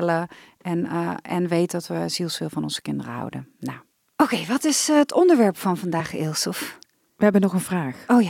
En, en weet dat we zielsveel van onze kinderen houden. Nou, oké, wat is het onderwerp van vandaag, Ilsof? We hebben nog een vraag. Oh ja,